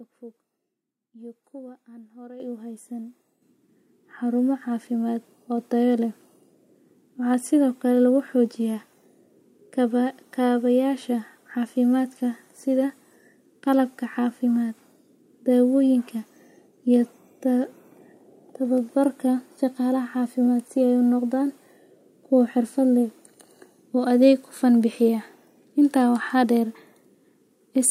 fogfog iyo kuwa aan horey u haysan xarumo caafimaad oo tayo leh. Waxaa sidoo kale lagu xoojiyaa kaabayaasha caafimaadka sida qalabka caafimaad, daawooyinka, iyo tababarida shaqaalaha caafimaad si ay u noqdaan kuwo xirfad leh oo adeeg hufan bixiya. Intaa waxaa dheer,